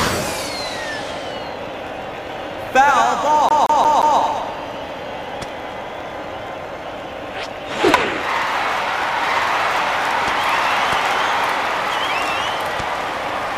Foul ball.